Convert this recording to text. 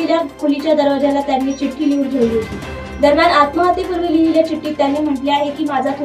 खोलीच्या दरवाजाला त्यांनी चिठ्ठी लिहून ठेवली होती दरम्यान आत्महत्येपूर्वी लिहिलेल्या चिठ्ठीत त्यांनी म्हटले आहे की माझा